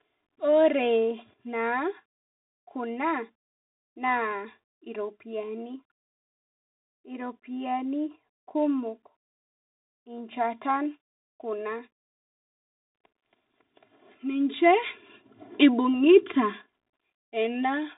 Ore naa kuna naa iropiyiani, iropiyiani kumok nchatan kuna ninche ibung'ita ena